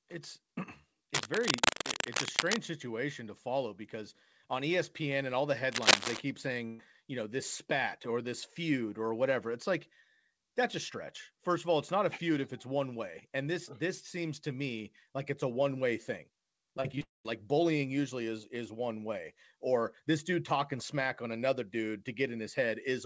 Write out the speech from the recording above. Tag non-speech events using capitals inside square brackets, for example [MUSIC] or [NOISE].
It's [CLEARS THROAT] it's very it's a strange situation to follow because on ESPN and all the headlines they keep saying, you know, this spat or this feud or whatever. It's like that's a stretch. First of all, it's not a feud if it's one way. And this mm. this seems to me like it's a one-way thing. Like you like bullying usually is is one way or this dude talking smack on another dude to get in his head is